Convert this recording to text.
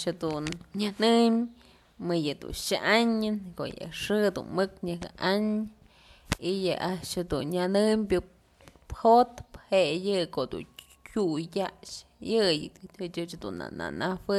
dun nyënëm mëyë dun xa'anyën ko'o yë dun mëk nyëkë anyë y yë a'ax dun nyënëmbyë po'otpë je'e yë ko'o dun tyuy tyax yëyëch ëch dun na najueb